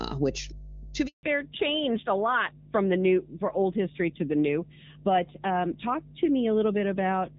which to be fair changed a lot from the new for old history to the new. But um, talk to me a little bit about